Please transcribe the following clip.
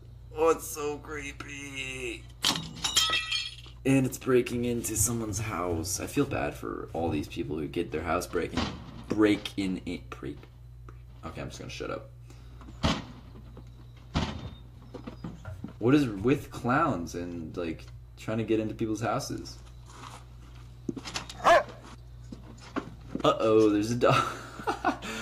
Oh, it's so creepy. And it's breaking into someone's house. I feel bad for all these people who get their house breaking. Break in it. Break. Okay, I'm just gonna shut up. What is with clowns and like trying to get into people's houses? Uh oh, there's a dog.